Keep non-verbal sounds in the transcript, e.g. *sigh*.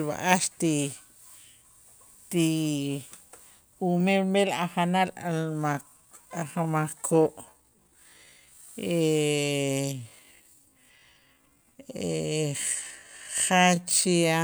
b'a'ax ti- ti umenb'el a' janal almak ajmakoo' *hesitation* jach yan